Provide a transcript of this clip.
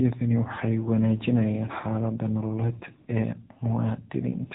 Adeegyadani waxay wanaajiyaan xaaladda nololeed ee muwaadiniinta.